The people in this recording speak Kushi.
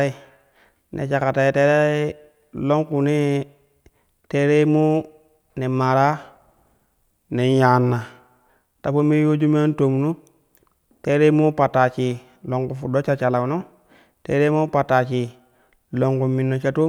ne shaka tei terei longkuunee terei mo ne maara nen yanna ta fo me yuulaju me an toomno terei moo patta shii longku fuddo shashshalauno, terei moo patta shii longku in minno sha toom,